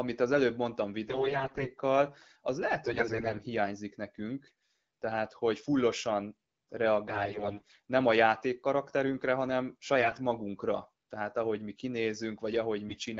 az előbb mondtam videójátékkal, az lehet, hogy azért nem hiányzik nekünk, tehát, hogy fullosan reagáljon nem a játék karakterünkre, hanem saját magunkra. Tehát ahogy mi kinézünk, vagy ahogy mi